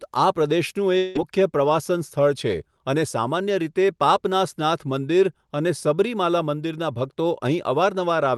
આ પ્રદેશનું મુખ્ય પ્રવાસન સ્થળ છે અને સામાન્ય રીતે પાપનાસનાથ મંદિર અને સબરીમાલા મંદિરનાં ભક્તો અહીં અવારનવાર